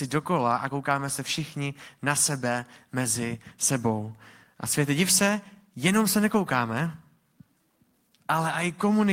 dokola a koukáme se všichni na sebe mezi sebou. A světe div se, jenom se nekoukáme, ale i